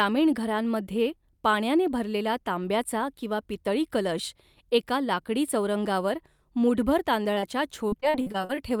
ग्रामीण घरांमध्ये पाण्याने भरलेला तांब्याचा किंवा पितळी कलश एका लाकडी चौरंगावर मूठभर तांदळाच्या छोट्या ढिगावर